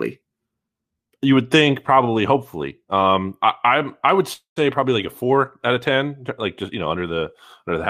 you would think probably hopefully um I, i'm i would say probably like a four out of ten like just you know under the under the